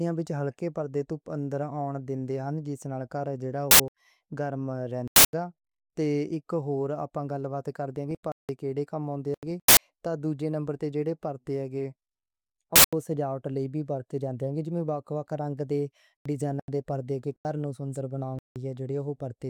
چ ہلکے پردے توں اندر آون والیاں ہواناں کٹ جاندیاں، گھر اندرّا رہندا۔ تے دوجے نمبر تے جڑے پردے ہندے نے اوہ سجاوٹ لئی وی ہندے، دے پردے گھر نوں سندر بناؤندے۔ پردے نال کمرے وچ پارٹیشن وی بن جاندے، کلر سکیم تے اپیلنگ لئی بدلاؤ وی کر سکدے۔ بھاری پردے شور دی absorption وی کردے، تُپ اندر آون نوں روک کے گرماں وچ گھر نوں ٹھنڈا محسوس